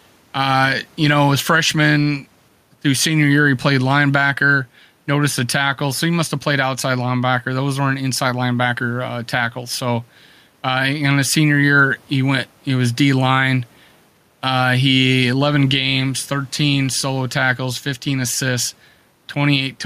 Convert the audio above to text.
uh, you know, as freshman through senior year he played linebacker. Noticed the tackle, so he must have played outside linebacker. Those weren't inside linebacker uh, tackles. So, uh, in his senior year, he went. He was D line. Uh, he 11 games, 13 solo tackles, 15 assists. 28